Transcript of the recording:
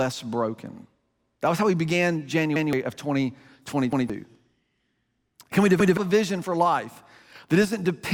less broken? That was how we began January of 2022. Can we develop a vision for life that isn't